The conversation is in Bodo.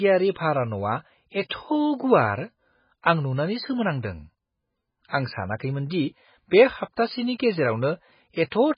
भारा न'आ एथ' गुवार, आं नुनानै सोमोनांदों! आं सानाखैमोन दि बे हाप्तासेनि गेजेरावनो एथ'